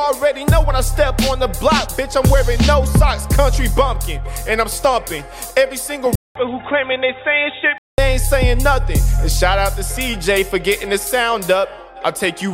already know when I step on the block, bitch, I'm wearing no socks, country bumpkin, and I'm stomping. Every single rapper who claiming they saying shit, but they ain't saying nothing. And shout out to CJ for getting the sound up. I'll take you